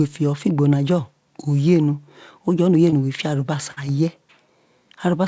fiho o̱figbo na so ye no who ve fi arobasa fihie̱ arobasa